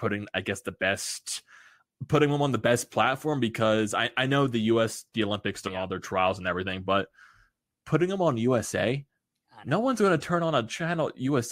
putting, I guess, the best putting them on the best platform because I, I know the US the Olympics yeah. all their trials and everything, but putting them on USA, no one's going to turn on a channel USA